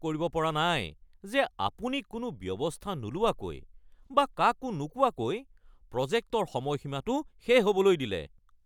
কৰিব পৰা নাই যে আপুনি কোনো ব্যৱস্থা নোলোৱাকৈ বা কাকো নোকোৱাকৈ প্ৰজেক্টৰ সময়সীমাটো শেষ হ’বলৈ দিলে।